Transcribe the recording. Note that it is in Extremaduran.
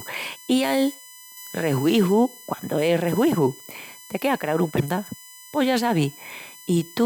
i al rehuíju, quandu es rehuíju. Te quea craru, prenda? Pos ya sabis, i